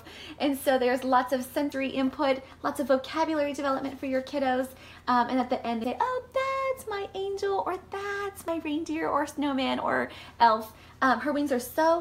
And so there's lots of sensory input, lots of vocabulary development for your kiddos. Um, and at the end they say, oh, that's my angel, or that's my reindeer, or snowman, or elf. Um, her wings are so